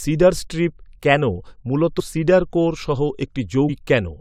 Cedar strip canoe মূলত cedar core সহ একটি যৌগিক ক্যানো।